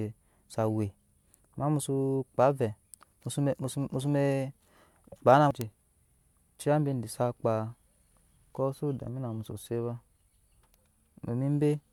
wa amek musu kpa vɛɛ suwa ende be za kpaa kɔ su dami namu sosai ba domin be